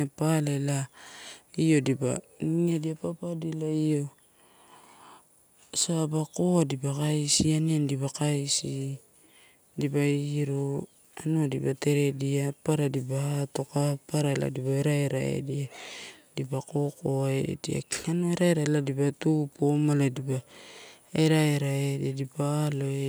pala ela io dipa, niniadia, papadia ela io saba koa dipa kaisia, aniani dipa kaisi dipa iru, anua dipa teredia. Papara dipa atoka, papara ela dipa era, era edia, dipa kokoa edia, anua era, era dipa tu pomuai dipa era, era edia, dipa alo edia.